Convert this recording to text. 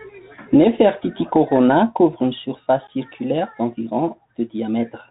Nefertiti Corona couvre une surface circulaire d'environ de diamètre.